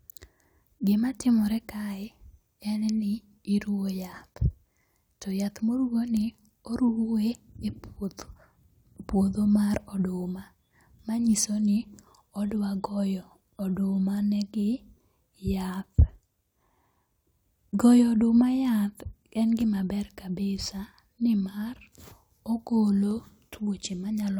Gimatimore kae en ni iruwo yath to yath moruwoni oruwe e puodho puodho mar oduma, manyiso ni odwagoyo odumanegi yath. Goyo oduma yath en gima ber kabisa nimar ogolo tuoche manyalo